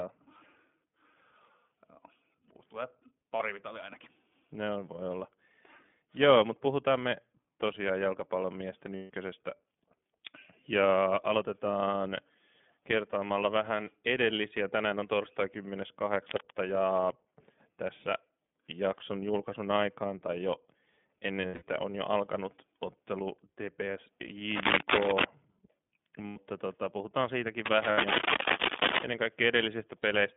Tulee pari mitalia ainakin. Ne on, voi olla. Joo, mutta puhutaan me tosiaan jalkapallon miesten ykkösestä. Ja aloitetaan kertaamalla vähän edellisiä. Tänään on torstai 10.8. ja tässä jakson julkaisun aikaan tai jo ennen sitä on jo alkanut ottelu TPS JJK, mutta tota, puhutaan siitäkin vähän ja ennen kaikkea edellisistä peleistä